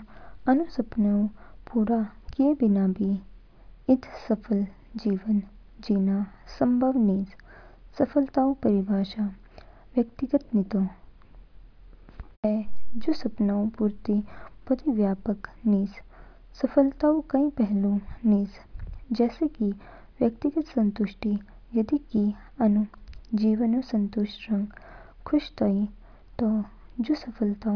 आनु सपनेऊ पूरा किए बीना भी झद सफल जीवन जीना संभव निज। सफलताऊ परिभाषा व्यक्तिगत नितो ऐ जू सपनऊ पूर्ति बोदी व्यापक निज। सफलताऊ कई पहलू निज, जैसे कि व्यक्तिगत संतुष्टि यदि कि आनु जीवनऊ संतुष्ट रंग खुश तोई, तो जू सफलताऊ